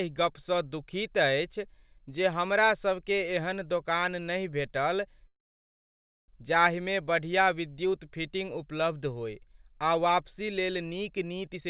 एहि गपसँ दुखित अछि जे हमरा सभकेँ एहन दोकान नहि भेटल जाहिमे बढ़िया विद्युत फिटिंग उपलब्ध होय आ वापसी लेल नीक नीति